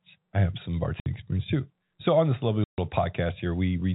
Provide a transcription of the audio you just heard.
I have some bartending experience too. So, on this lovely little podcast here, we read